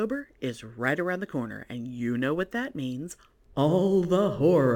is right around the corner, and you know what that means. All the horror.